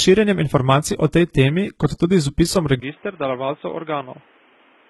širjenjem informacij o tej temi kot tudi z vpisom v register darovalcev organov.